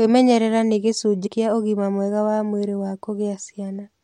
Kwĩmenyerera nĩ gĩcunjĩ kĩa ũgima mwega wa mwĩrĩ wa kũgĩa ciana.